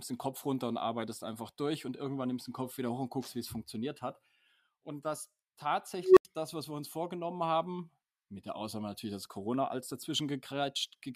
den Kopf runter und arbeitest einfach durch und irgendwann nimmst den Kopf wieder hoch und guckst, wie es funktioniert hat. Und das tatsächlich das, was wir uns vorgenommen haben, mit der Ausnahme natürlich, dass Corona als dazwischen gegrätscht,